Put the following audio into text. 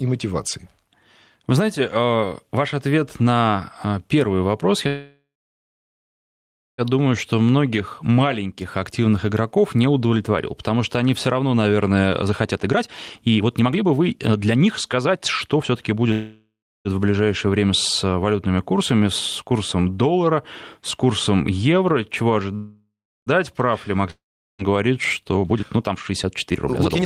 и мотивации. Вы знаете, э, ваш ответ на э, первый вопрос, я думаю, что многих маленьких активных игроков не удовлетворил, потому что они все равно, наверное, захотят играть. И вот не могли бы вы э, для них сказать, что все-таки будет в ближайшее время с валютными курсами, с курсом доллара, с курсом евро, чего ожидать, прав ли Максим говорит, что будет, ну, там 64 рубля вот за доллар. Я не